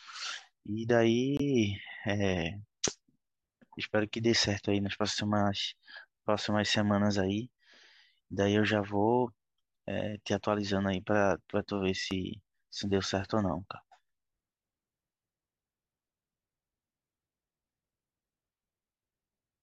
E daí, é, espero que dê certo aí nas próximas, próximas semanas aí. Daí eu já vou, é, te atualizando aí para tu ver se, se deu certo ou não.